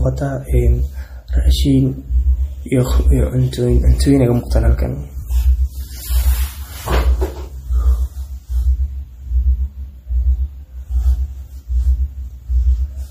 muuqataa raashin iyo cuntooyin.